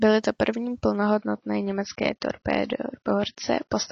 Byly to první plnohodnotné německé torpédoborce postavené